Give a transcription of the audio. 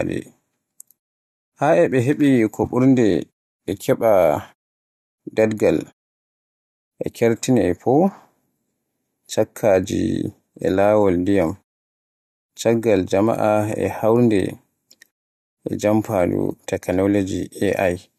Haa e ɓe heɓi ko burnde be keɓa daɗgal e keetine fow, cakkaji e laawol ndiyam, caggal jama'a e hawrnde e jamfaadu teknolooji AI